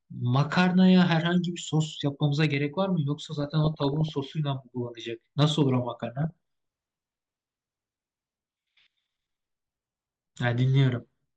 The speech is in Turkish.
Makarnaya herhangi bir sos yapmamıza gerek var mı? Yoksa zaten o tavuğun sosuyla mı kullanacak? Nasıl olur o makarna? Ha, dinliyorum.